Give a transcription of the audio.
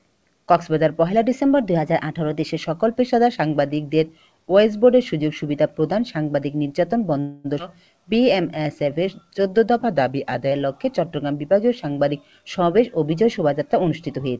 কক্সবাজার পহেলা December দুই দেশের সকল পেশাদার সাংবাদিকদের ওয়েস বোর্ডের সুযোগ সুবিধা প্রদান সাংবাদিক নির্যাতন বন্ধ সহ বিএমএসএফ এর চোদ্দ দফা দাবি আদায়ের লক্ষ্যে চট্টগ্রাম বিভাগীয় সাংবাদিক সমাবেশ ও বিজয় শোভাযাত্রা অনুষ্ঠিত হয়েছে